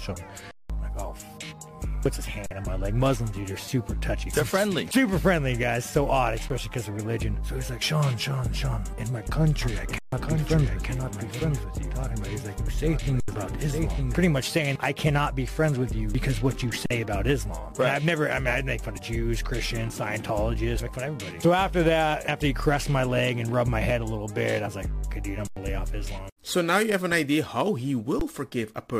Sean. I'm like, oh, puts his hand on my leg. Muslim dude are super touchy. They're friendly. Super friendly, guys. So odd, especially because of religion. So he's like, Sean, Sean, Sean, in my country, I cannot be friends with you. I'm like, what are you talking about? He's like, you say things about Islam. Pretty much saying, I cannot be friends with you because what you say about Islam. Right. I've never, I mean, i make fun Jews, Christians, Scientologists, make fun of everybody. So after that, after he caressed my leg and rubbed my head a little bit, I was like, okay, dude, I'm going to lay off Islam. So now you have an idea how he will forgive a